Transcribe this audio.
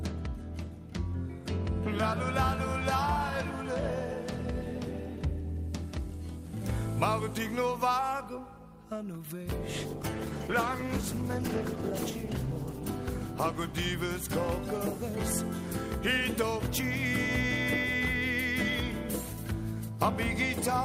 lu la lu le Maar het ik nog wagen aan de wees Langs mijn de platje mooi ako divez kao kalac i topči a bi